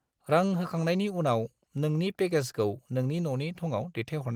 रां होखांनायनि उनाव, नोंनि पैकेजखौ नोंनि न'नि थङाव दैथायहरनाय